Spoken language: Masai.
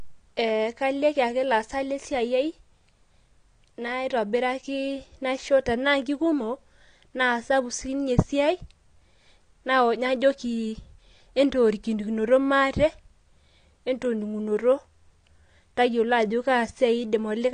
ee kalieki ake ilaasak le siai ai naitobiraki nasho tenaa kikumok naa sapuk sinye esiai najoki entorikriknoto maate .entoningunoto ,tayiolo ajo kaa siai indim olikae